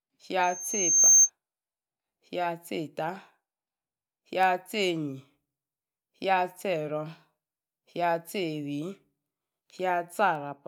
ishiea-tcheipa, ishieatcheita, ishiea tcheinyi ishieatcheira, ishieatcheri, ishieatchirapa,